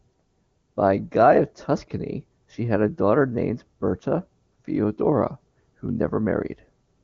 By Guy of Tuscany she had a daughter named Berta Theodora, who never married.